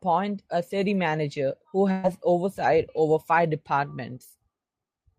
appoint a city manager, who has oversight over five departments.